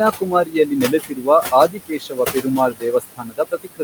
ಕನ್ಯಾಕುಮಾರಿಯಲ್ಲಿ ನೆಲೆಸಿರುವ ಆದಿಕೇಶವ ಪೆರುಮಾಳ್ ದೇವಸ್ಥಾನದ ಪ್ರತಿಕೃತಿಯಾಗಿದೆ.